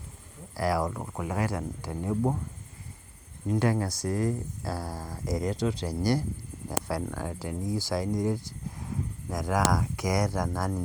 eyau kulikae tenebo , nintegen sii ereteto enye , teniyieu sai niret metaa keeta naa ninye